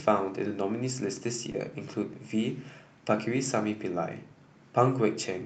found in the nominees' list this year include V Pakirisamy Pillai Pang Guek Cheng